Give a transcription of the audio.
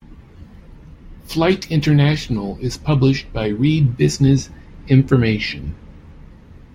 "Flight International" is published by Reed Business Information.